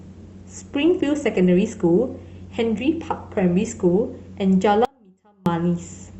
Springfield Secondary School Henry Park Primary School and Jalan Manis